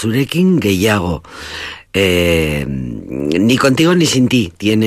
zurekin gehiago. Em, ni contigo ni sin ti tienen